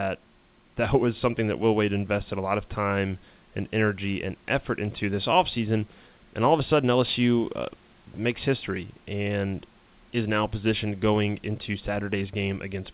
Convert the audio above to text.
that that was something that Will Wade invested a lot of time and energy and effort into this offseason. And all of a sudden, LSU uh, makes history and is now positioned going into Saturday's game against